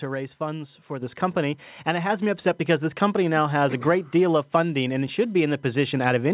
to raise funds for this company. And it has me upset because this company now has a great deal of funding and it should be in the position out of